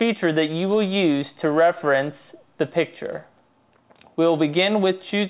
feature that you will use to reference the picture. We will begin with choosing